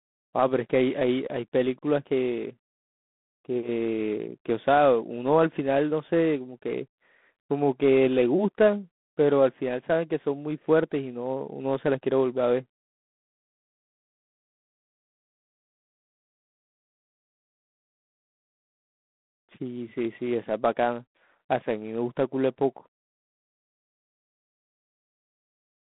Ah, pero es que hay, hay, hay películas que, que, que, o sea, uno al final, no sé, como que, como que le gustan, pero al final saben que son muy fuertes y no, uno se las quiere volver a ver. Sí, sí, sí, esa es bacana. Hasta a mí me gusta culé poco.